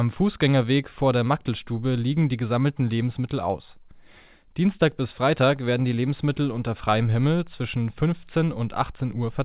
Am Fußgängerweg vor der Magdelstube liegen die gesammelten Lebensmittel aus. Dienstag bis Freitag werden die Lebensmittel unter freiem Himmel zwischen 15 und 18 Uhr